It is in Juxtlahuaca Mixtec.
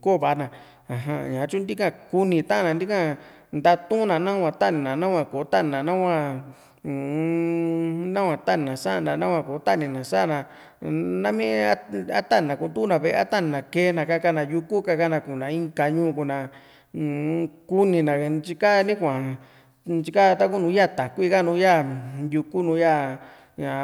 kò´o va´a na ja ñatyu ntika kunii taán ntiká ntatuna nahua tani na nahua kò´o tanina nahua uu-n nahua tanina sa´a na nahua kò´o tanina sa´a na mnami a tanina kuntu na ve´e a na kee na kakana yuku kakana kuna inka ñuu ku´na uu-m kunina ntyi ka niku´a ntyi ka´a takunu yaa takui takunu ya yuku nùù ya